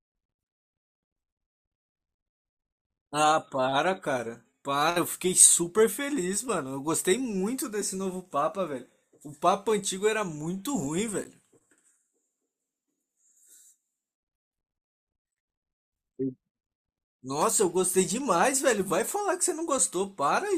ah, para, cara. Para, eu fiquei super feliz, mano. Eu gostei muito desse novo Papa, velho. O Papa antigo era muito ruim, velho. Nossa, eu gostei demais, velho. Vai falar que você não gostou. Para,